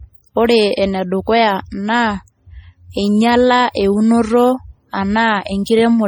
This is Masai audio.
ore ene dukuya naa eing'iala eunoto, anaa enkiremore